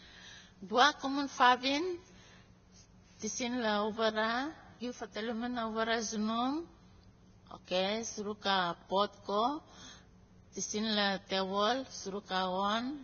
Buwaak amun faavin taasin la auvara giu fatalamin aauvara sunam ok suruk apot ko taasin la tewol suruk axon